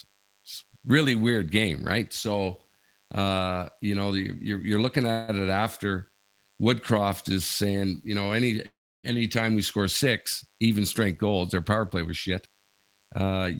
Really weird game, right? So, uh, you know, you're, you're looking at it after Woodcroft is saying, you know, any any time we score six even strength goals, their power play was shit. Uh,